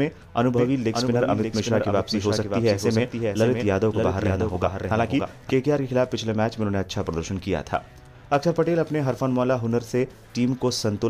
में अनुभवी leg spinner Amit Mishra की वापसी हो सकती है ऐसे में ललित यादव को बाहर रहना होगा हालांकि के के खिलाफ पिछले मैच में उन्होंने अच्छा प्रदर्शन किया था अक्षर पटेल अपने हरफन मौला हुनर से टीम को संतुलन